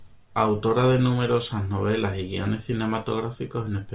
Autora de numerosas novelas y guiones cinematográficos, en especial